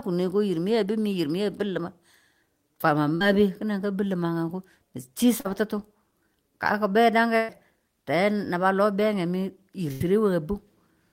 yirmi a bi mi yirmi a bib li̱mang ni chibtutu, kan ki bede nge, nabalo a be nge mi yir chire a bub